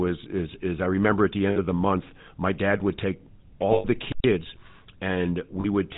is, is, is I remember at the end of the month, my dad would take all the kids – and we would